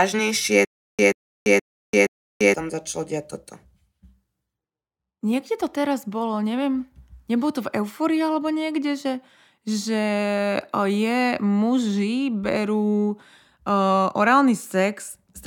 vážnejšie, tam začalo diať toto. Niekde to teraz bolo, neviem, nebolo to v euforii alebo niekde, že, že eh, je, muži berú uh, orálny sex